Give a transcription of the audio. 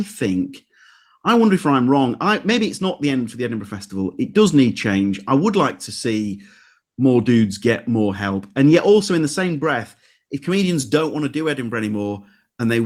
think I wonder if I'm wrong. I maybe it's not the end for the Edinburgh Festival. It does need change. I would like to see more dudes get more help. And yet also in the same breath, if comedians don't want to do Edinburgh anymore and they want